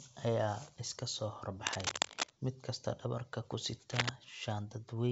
ayaa iska soo hor baxay, mid kasta dhabarka ku sita shandad